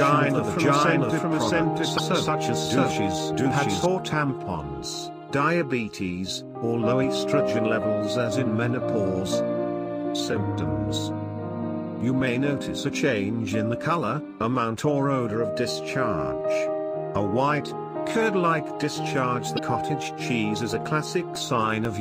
of the vagina from a scented product such as soap, douches, pads or tampons, diabetes, or low estrogen levels as in menopause. Symptoms You may notice a change in the color, amount or odor of discharge. A white, curd-like discharge cottage cheese is a classic sign of